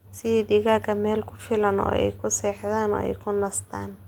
Sii digaagga meel ku filan oo ay ku seexdaan oo ay ku nastaan.